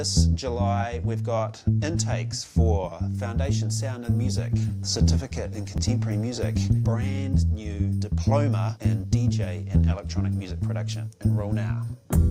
this July, we've got intakes for Foundation Sound and Music, Certificate in Contemporary Music, brand new diploma in DJ and electronic music production. Enroll now.